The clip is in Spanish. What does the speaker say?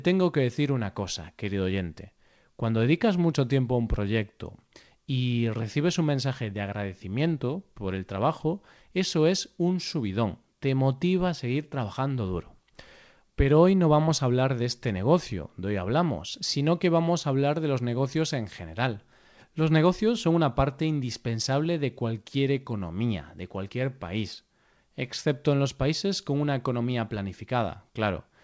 tengo que decir una cosa, querido oyente. Cuando dedicas mucho tiempo a un proyecto y recibes un mensaje de agradecimiento por el trabajo, eso es un subidón, te motiva a seguir trabajando duro. Pero hoy no vamos a hablar de este negocio, de hoy hablamos, sino que vamos a hablar de los negocios en general. Los negocios son una parte indispensable de cualquier economía, de cualquier país, excepto en los países con una economía planificada, claro,